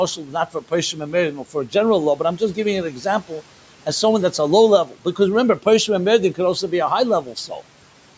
emotional, not for Pershim and Meridim, for a general law, but I'm just giving an example as someone that's a low level. Because remember, Pershim and Meridim could also be a high level soul.